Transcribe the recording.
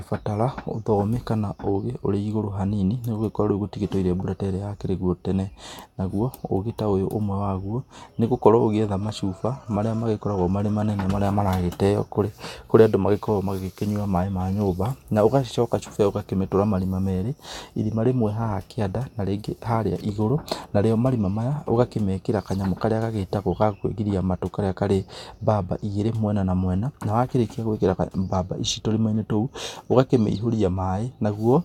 ugĩgĩbatara ũthomi kana ũgĩ ũrĩ igũrũ hanini. Nĩ gũgĩkorwo rĩu gũtigĩtũire mbura ta ĩrĩa yakĩrĩguo tene. Naguo, ũgĩ ta ũyũ ũmwe waguo, nĩ gũkorwo ũgĩetha macuba, marĩa magĩkoragwo marĩ manene marĩa maragĩteo kũrĩ, kũrĩ Andũ magĩkoragwo magĩgĩkĩnyua maĩ ma nyũmba. Na ũgagĩcoka cuba ĩo ũgagĩkĩmĩtũra marima merĩ, irima rĩmwe haha kĩanda, na rĩngĩ harĩa igũrũ. Narĩo marima maya, ũgakĩmekĩra kanyamũ karĩa gagĩtagwo ga kwĩgiria matũ karĩa karĩ mbamba igĩrĩ mwena na mwena. Na wakĩrĩkia gũgĩkĩra mbamba ici tũrima-inĩ tũu, ũgakĩmĩihũria maĩ. Naguo,